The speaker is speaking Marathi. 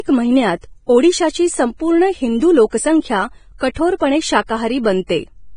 महिन्यात ओडिशाची संपूर्ण हिंदू लोकसंख्या कठोरपणे शाकाहारी बनते.